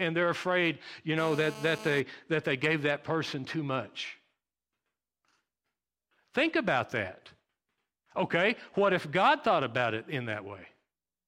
and they're afraid, you know, that, that, they, that they gave that person too much. Think about that. Okay, what if God thought about it in that way?